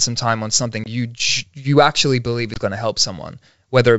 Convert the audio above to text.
some time on something you you actually believe is going to help someone whether it